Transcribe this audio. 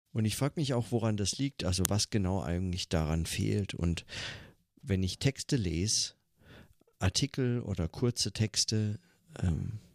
Und ich frage mich auch, woran das liegt, also was genau eigentlich daran fehlt. Und wenn ich Texte lese, Artikel oder kurze Texte, ähm,